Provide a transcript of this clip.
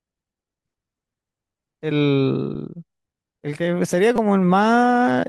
El, el que sería como el más